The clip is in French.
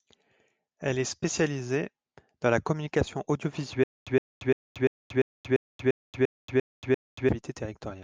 Elle est spécialisée dans la communication audiovisuelle collectivités territoriales.